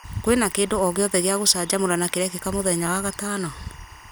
kwĩna kĩndũ o gĩothe gĩa gũcanjamũrana kĩrekĩka mũthenya wa gatano